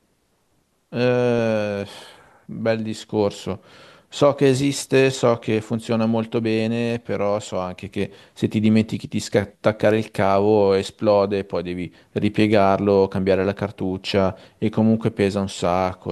Eh, bel discorso. So che esiste, so che funziona molto bene, però so anche che se ti dimentichi di sca- attaccare il cavo esplode, poi devi ripiegarlo, cambiare la cartuccia e comunque pesa un sacco,